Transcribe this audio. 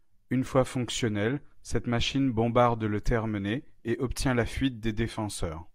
Une fois fonctionnelle, cette machine bombarde le Termenet, et obtient la fuite des défenseurs.